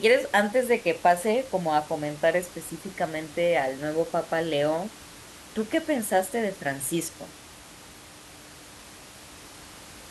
quieres, antes de que pase como a comentar específicamente al nuevo Papa Leo, ¿Tú qué pensaste de Francisco?